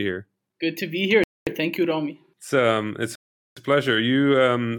you here. Good to be here. Thank you, Rami. It's, um, it's a pleasure. You, um,